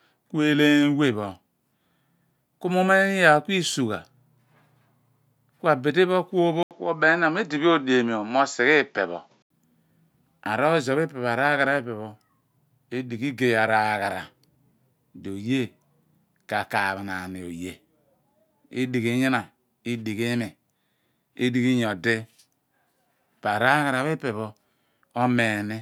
ku eleeny we pho ku mughan eeny. Iyaar bin ku isugha ku abidi pho ku ophogh ku obem mo idipho odremom mo sighe ipe pho, aroozol pho, araaghara pho ipe pho adighi ogey araaghara di oge kaaph naan oye adighi nyina, adighi iimi adighi ngodi pa araaghara pho ipe pho omiin ni